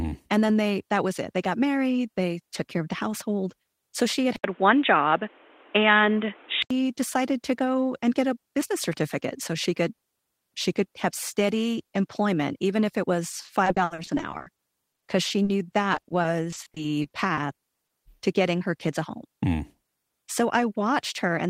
Mm. And then they, that was it. They got married, they took care of the household. So she had had one job and she decided to go and get a business certificate so she could she could have steady employment even if it was $5 an hour because she knew that was the path to getting her kids a home mm. so i watched her and